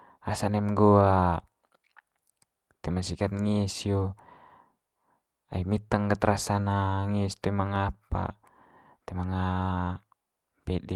Rasa'n eme nggo toe ma sikat ngis sio ai miteng ket rasa'n ngis toe manga apa, toe manga pede